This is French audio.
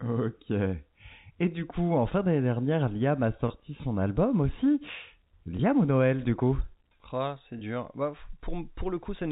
Ok. Et du coup, en fin d'année dernière, Liam a sorti son album aussi. Liam ou Noël, du coup oh, C'est dur. Bah, pour, le coup, c'est